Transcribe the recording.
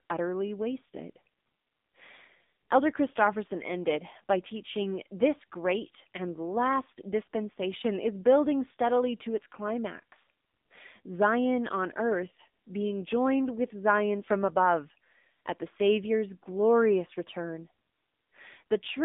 utterly wasted. Elder Christofferson ended by teaching this great and last dispensation is building steadily to its climax. Zion on earth being joined with Zion from above at the Savior's glorious return. The Church